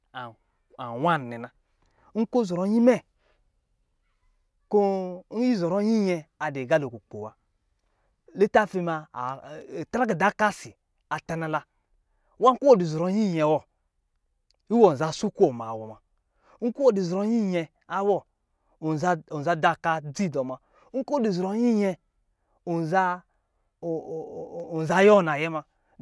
awa na na nkɔ zɔrɔ nyi mɛ kɔ izɔrɔ nyi nyɛ adɔ aga lo kukpo wa tara gada kasi atana la wa lwɔ du zɔrɔ nyɛ nyɛ wɔ iwɔ zan so kɔ ba ma wɔ ma nkɔ duzɔrɔ nyi nyɛ wɔ ɔnza daka dzi dɔɔ ma ɔnkɔ ɔzɔrɔ nyi nyɛ ɔnza yɔ na yɛ ma